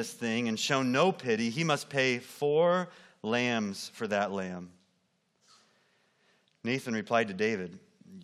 this thing and shown no pity, he must pay four lambs for that lamb. Nathan replied to David,